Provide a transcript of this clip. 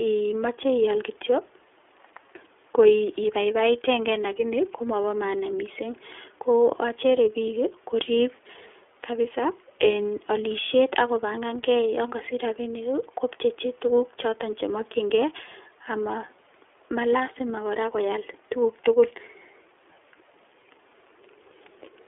imoche ial kityo ko ibaibaiteng'e lakini komobomaana mising, ko achere biik koriib kabisa en olishet ak kobang'ang'e yoon kosich rabinik kopchechi tukuk choton chemokying'e amalasima kora ko ial tukuk tukul.